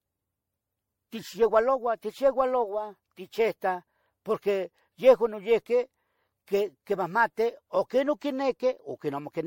tichyeualouah, tichyeualouah, tichietah. porque yehuon noyihqui, qui- quimahmatih, uquinun quineque,. uquinun amo